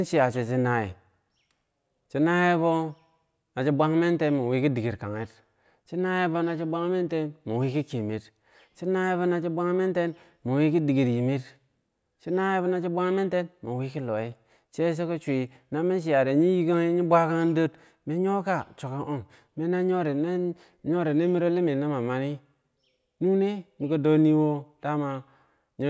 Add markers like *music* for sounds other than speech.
naye *noise* chi na yebo bo na so bwang men tenmin wiki diker kageg, chonayebo nashi bwang menten min we ki kemer, chonayebo nashi bwang menten min we kidiker yimer, chonayebo nashi bwang menten min wiki luweh, no mi chiyari yinyikogi yin bwagan dor, miki yoka so ki oh, miki no yori nirmiro nirmiro limi lumamani, nuneh miki do yiwo dama